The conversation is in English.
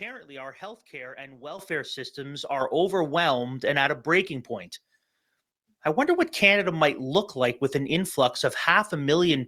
Apparently, our healthcare and welfare systems are overwhelmed and at a breaking point. I wonder what Canada might look like with an influx of half a million